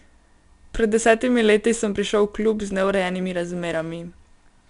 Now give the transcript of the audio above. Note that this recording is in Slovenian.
Pred desetimi leti sem prišel v klub z neurejenimi razmerami.